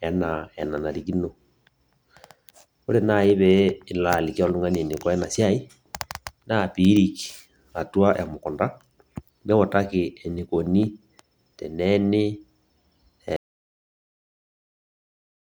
enaa enanarikino, ore naai pee ilo aliki oltung'ani eniko ena siai naa piirik atua emukunda niutaki enikoni teneeni